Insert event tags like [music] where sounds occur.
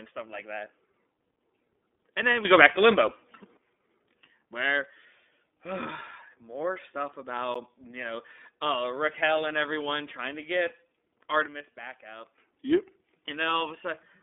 and stuff like that. And then we go back to Limbo, where. [sighs] more stuff about you know uh, Raquel and everyone trying to get Artemis back up. Yep. And then all of a sudden,